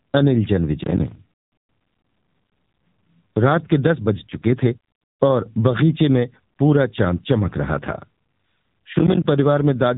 अनिल जन विजय ने रात के दस बज चुके थे और बगीचे में पूरा चांद चमक रहा था शुमिन परिवार में दादी